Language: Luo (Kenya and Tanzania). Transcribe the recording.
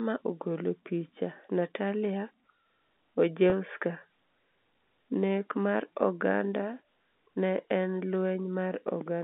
ogolo picha, Natalia Ojewska ""Nek mar oganda ne en lweny mar oganda